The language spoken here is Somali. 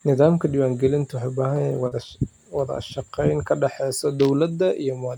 Nidaamka diwaangelintu waxa uu u baahan yahay wada shaqayn ka dhaxaysa dawladda iyo